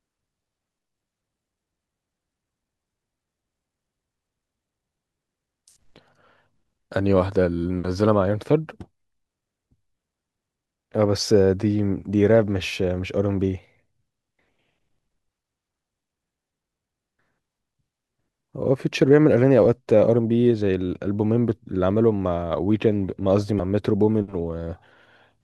اني واحده اللي منزله مع يون ثرد اه بس دي دي راب مش مش ار ام بي هو فيوتشر بيعمل اغاني اوقات ار ام بي زي الالبومين بت- اللي عملهم مع ويكند ما قصدي مع مترو بومين و...